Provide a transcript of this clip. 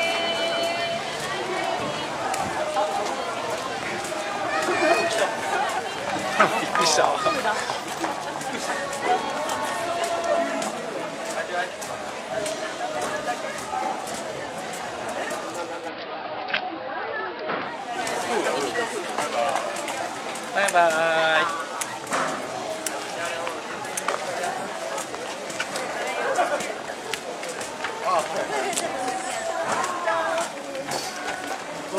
びっくりした。バイバイ。